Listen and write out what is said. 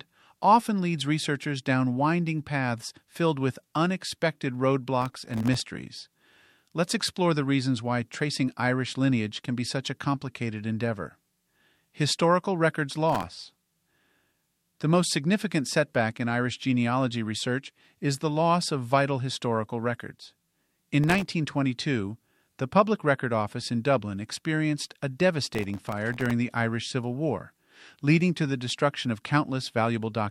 often leads researchers down winding paths filled with unexpected roadblocks and mysteries. Let's explore the reasons why tracing Irish lineage can be such a complicated endeavor. Historical records loss. The most significant setback in Irish genealogy research is the loss of vital historical records. In 1922, the Public Record Office in Dublin experienced a devastating fire during the Irish Civil War leading to the destruction of countless valuable